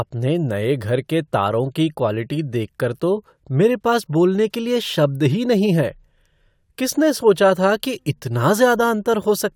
अपने नए घर के तारों की क्वालिटी देख कर तो मेरे पास बोलने के लिए शब्द ही नहीं है। किसने सोचा था कि इतना ज़्यादा अंतर हो